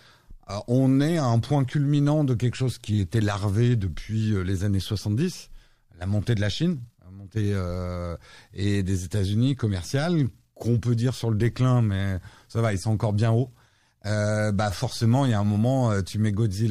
euh, on est à un point culminant de quelque chose qui était larvé depuis euh, les années 70, la montée de la Chine, la montée euh, et des États-Unis commerciales, qu'on peut dire sur le déclin, mais ça va, ils sont encore bien hauts. bah forcément, il y a un moment, tu mets